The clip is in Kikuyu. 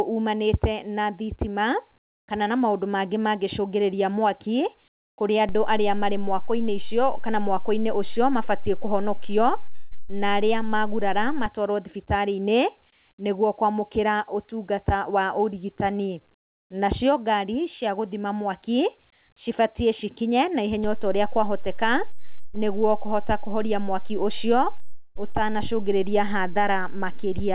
ũmanĩte na thitima, kana na maũndũ mangĩ mangĩcũngĩrĩria mwaki, kũrĩa andũ arĩa marĩ mwako-inĩ icio, kana mwako-inĩ ũcio mabatiĩ kũhonokio, narĩa magurara matwarwo thibitarĩ-inĩ, nĩguo kwamũkĩra ũtungata wa ũrigitani, nacio ngari cia gũthima mwaki, cibatiĩ cikinye naihenya otorĩa kwahoteka, nĩguo kũhota kũhoria mwaki ũcio, ũtanacũngĩrĩria hathara makĩria.